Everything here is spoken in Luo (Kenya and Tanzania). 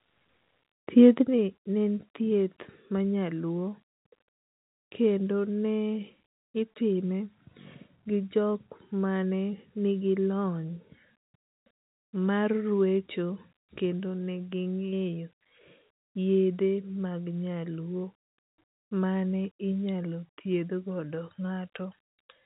Thiedhni ne en thieth ma nyaluo kendo ne itime gi jok mane ni gi lony mar rwecho kendo ne ging'eyo yedhe mag nyaluo minyalo thiedh godo ng'ato